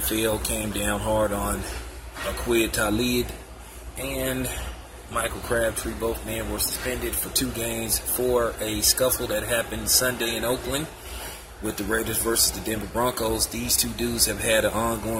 NFL came down hard on Aqib Talib and Michael Crabtree. Both men were suspended for two games for a scuffle that happened Sunday in Oakland with the Raiders versus the Denver Broncos. These two dudes have had an ongoing